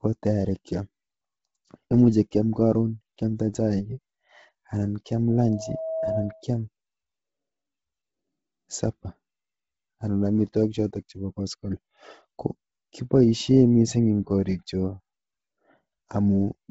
ko tayari kiam. Imuchi kiam karon, kiamta chaik ,kiam lunch anan kiam super, anan amitwagik chotok chebo koskoling. Kiboishe mising eng gaa amun